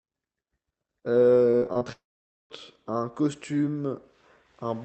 Euh, un trench un costume, un